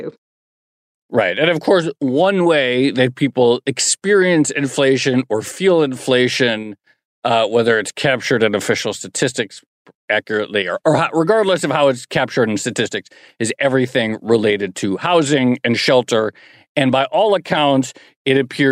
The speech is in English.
right and of course one way that people experience inflation or feel inflation uh, whether it's captured in official statistics accurately or, or how, regardless of how it's captured in statistics is everything related to housing and shelter and by all accounts it appears